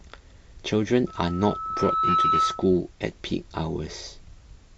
children are not brought into the school at peak hours